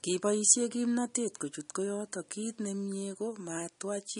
"Kiboishen kipnotet kochut koyoton kit nemie ko matwa chi.